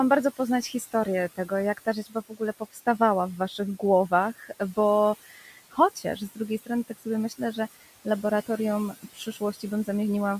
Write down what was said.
bardzo poznać historię tego, jak ta rzeźba w ogóle powstawała w waszych głowach, bo chociaż z drugiej strony tak sobie myślę, że laboratorium przyszłości bym zamieniła